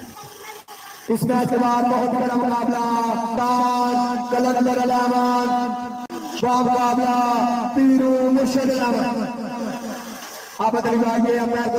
इस मैच के बाद बहुत बड़ा मुकाबला शान कलंदर अलावान शाह मुकाबला पीरू मुर्शद अलावान आप के अंपायर को